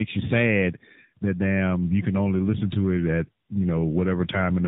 makes you sad that damn you can only listen to it at you know whatever time in the